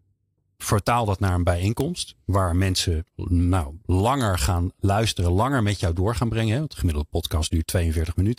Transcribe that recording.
Vertaal dat naar een bijeenkomst waar mensen nou, langer gaan luisteren, langer met jou door gaan brengen. Want de gemiddelde podcast duurt 42 minuten.